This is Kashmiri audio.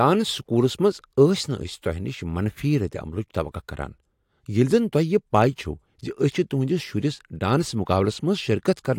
ڈانس سکولس منٛز ٲسۍ نہٕ أسۍ تۄہہ نشِ منفی رد عملٕچ توقع کران ییٚلہ زن تۄہہ یہ پے چھوٕ زِ أسۍ چھ تہنٛدس شرس ڈانس مقابلس منٛز شرکت